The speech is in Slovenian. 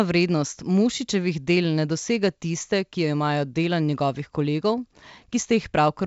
vrednost Mušičevih del ne dosega tiste, ki jo imajo dela njegovih kolegov, ki ste jih pravkar